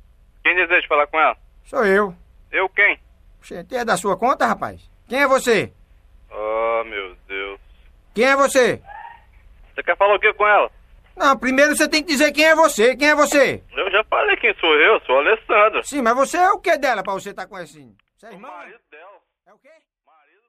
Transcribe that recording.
Quem deseja falar com ela? Sou eu. Eu quem? Você é da sua conta, rapaz? Quem é você? Ah, oh, meu Deus. Quem é você? Você quer falar o que com ela? Não, primeiro você tem que dizer quem é você. Quem é você? Eu já falei quem sou eu, sou Alessandro. Sim, mas você é o que dela pra você estar tá conhecendo? Você é irmã? O marido dela. É o quê? Marido